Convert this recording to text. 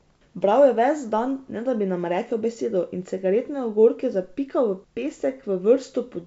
Bral je ves dan, ne da bi nam rekel besedo, in cigaretne ogorke zapikoval v pesek v vrsto po